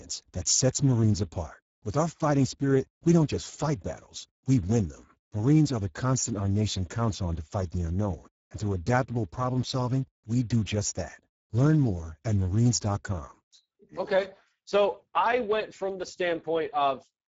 that sets Marines apart. With our fighting spirit, we don't just fight battles, we win them. Marines are the constant our nation counts on to fight the unknown. And through adaptable problem solving, we do just that. Learn more at marines.com. Okay. So I went from the standpoint of